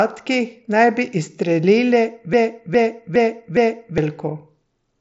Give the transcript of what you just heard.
podatkih naj bi izstrelili izstrelkov.